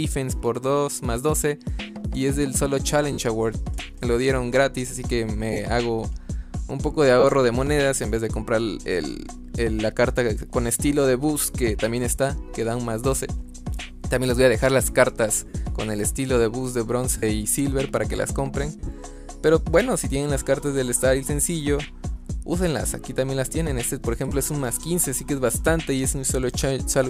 Defense por 2 más 12 y es del solo Challenge Award. Me lo dieron gratis, así que me hago un poco de ahorro de monedas en vez de comprar el, la carta con estilo de bus que también está, que dan más 12. También les voy a dejar las cartas con el estilo de boost de bronce y silver para que las compren. Pero bueno, si tienen las cartas del style sencillo, úsenlas. Aquí también las tienen. Este, por ejemplo, es un más 15, así que es bastante y es un solo, solo